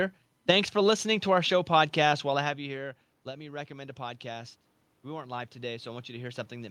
here. Thanks for listening to our show podcast. While I have you here, let me recommend a podcast. We weren't live today, so I want you to hear something that maybe